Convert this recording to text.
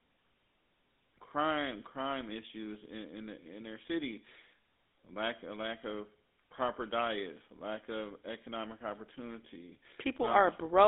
crime crime issues in in, the, in their city, lack a lack of proper diets, lack of economic opportunity. People uh, are broke.